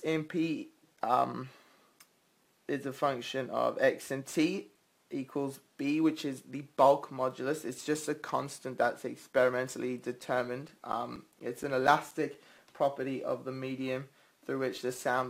in P um, is a function of x and t equals b, which is the bulk modulus. It's just a constant that's experimentally determined. Um, it's an elastic property of the medium through which the sound